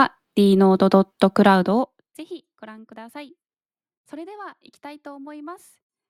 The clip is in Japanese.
は dnode.cloud をぜひご覧ください。それでは行きたいと思います。